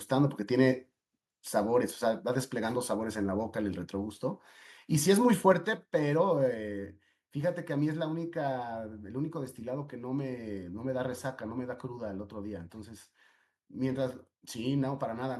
degustando porque tiene sabores, o sea, va desplegando sabores en la boca, en el retrogusto. Y sí es muy fuerte, pero eh, fíjate que a mí es la única, el único destilado que no me, no me da resaca, no me da cruda el otro día. Entonces... Mientras, sí, no, para nada.